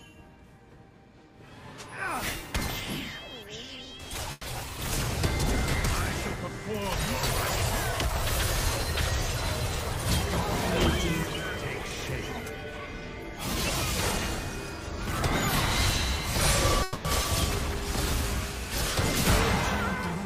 Oh,